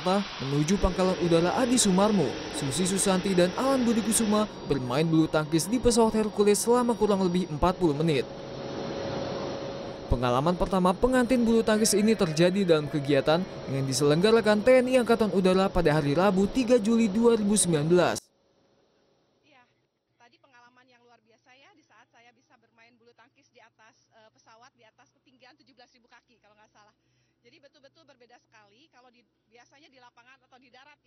menuju Pangkalan Udara Adi Sumarmo, Susi Susanti dan Alan Budi Kusuma bermain bulu tangkis di pesawat Hercules selama kurang lebih 40 menit. Pengalaman pertama pengantin bulu tangkis ini terjadi dalam kegiatan yang diselenggarakan TNI Angkatan Udara pada hari Rabu 3 Juli 2019. Iya, tadi pengalaman yang luar biasa ya di saat saya bisa bermain bulu tangkis di atas e, pesawat di atas ketinggian 17.000 kaki kalau nggak salah. Jadi betul-betul berbeda sekali kalau di, biasanya di lapangan atau di darat